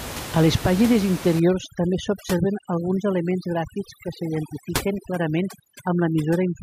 A les pàgines interiors també s'observen alguns elements gràfics que s'identifiquen clarament amb l'emissora